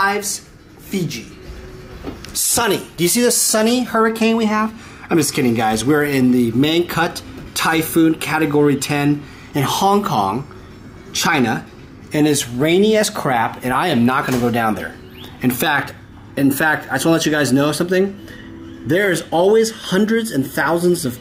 Fiji. Sunny. Do you see the sunny hurricane we have? I'm just kidding guys. We're in the cut Typhoon Category 10 in Hong Kong, China, and it's rainy as crap and I am not going to go down there. In fact, in fact, I just want to let you guys know something. There is always hundreds and thousands of